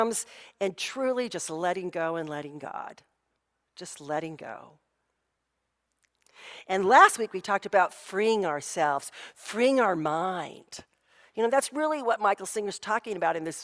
and truly just letting go and letting God. Just letting go. And last week we talked about freeing ourselves, freeing our mind you know, that's really what Michael Singer's talking about in this